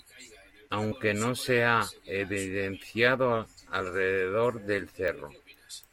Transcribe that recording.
Aunque no se ha evidenciado alrededor del cerro.